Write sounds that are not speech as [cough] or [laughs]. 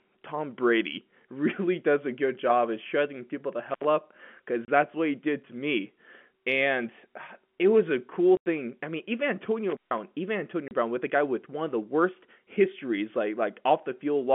Tom Brady [laughs] really does a good job of shutting people the hell up, because that's what he did to me, and. Uh, it was a cool thing. I mean, even Antonio even Antonio Brown, with a guy with one of the worst histories, like like off the field,